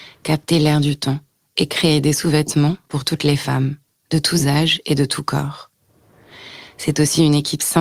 capter l'air du temps et créer des sous-vêtements pour toutes les femmes, de tous âges et de tout corps. C'est aussi une équipe